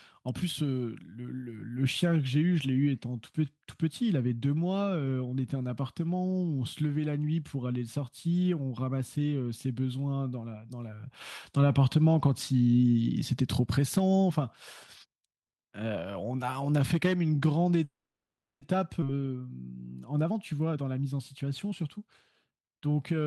en plus, euh, le, le- le chien que j'ai eu, je l'ai eu étant tout, pe- tout petit, il avait deux mois, euh, on était en appartement, on se levait la nuit pour aller le sortir, on ramassait euh, ses besoins dans la, dans la, dans l'appartement quand il, c'était trop pressant, enfin, euh, on a, on a fait quand même une grande étape euh, en avant, tu vois, dans la mise en situation surtout. Donc,